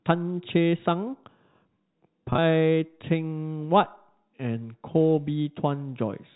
Tan Che Sang Phay Teng Whatt and Koh Bee Tuan Joyce